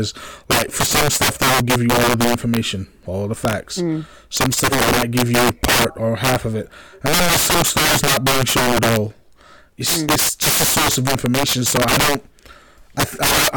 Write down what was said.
is. Like for some stuff they will give you all of the information, all the facts. Mm. Some stuff mm. they might give you part or half of it. And then there's some stories not being shown at all. It's mm. it's just a source of information, so I don't I, I,